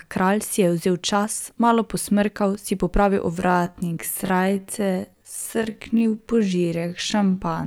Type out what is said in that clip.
kralj si je vzel čas, malo posmrkal, si popravil ovratnik srajce, srknil požirek